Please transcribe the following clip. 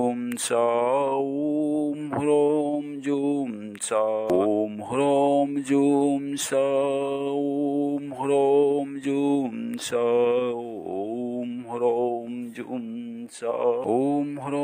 स ॐ ह्रों जूं स ॐ ह्रों जूं स ॐ ह्रों जूं स ॐ ह्रों जूं स ॐ